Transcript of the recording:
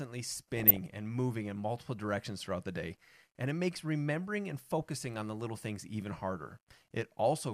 spinning and moving in multiple directions throughout the day, and it makes remembering and focusing on the little things even harder. It also